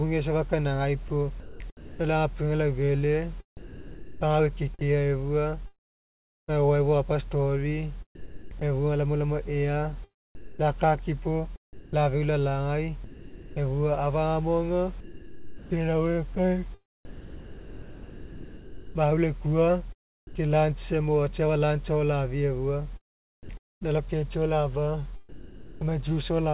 safa kinagai puo lalao agapugeai laufele fagau ekekea efua gae o'oae fou apa a'story efua lamue lamai ea lakakipo lafeu lalagai efua afagamo aga ke lauegekae mau laikua ke lunch wmo atsiafa lunch ao lafia efua lalao ketsi ao la'afa lamai juice ao